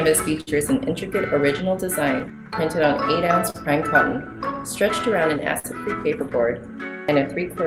canvas features an intricate original design printed on 8-ounce prime cotton, stretched around an acid-free paperboard, and a 3 4